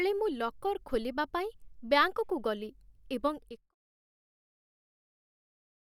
ମୁଁ ଲକର୍ ଖୋଲିବା ପାଇଁ ବ୍ୟାଙ୍କକୁ ଗଲି ଏବଂ ଏକ ଘଣ୍ଟା ପର୍ଯ୍ୟନ୍ତ କେହି